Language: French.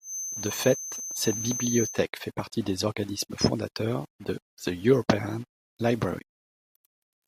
De fait, cette bibliothèque fait partie des organismes fondateurs de The European Library.